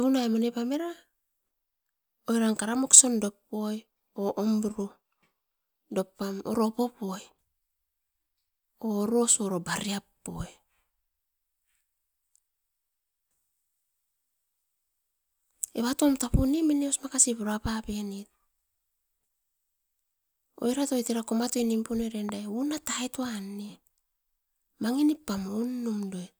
tunai mone pam era, oiran karamovion doppio o hombru dop pam oro opopoi o oroso oro bariap poi. Evatop tapo ne mine os pura papenit? Oirat era komatoi nim punoi erait unat aitoan era mangi nip pam oun numroit.